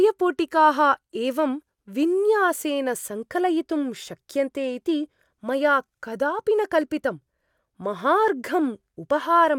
चायपोटिकाः एवं विन्यासेन सङ्कलयितुं शक्यन्ते इति मया कदापि न कल्पितम्। महार्घं उपहारम्